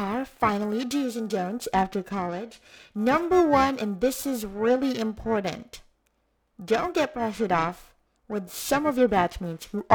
are finally do's and don'ts after college. Number one, and this is really important don't get pressured off with some of your batchmates who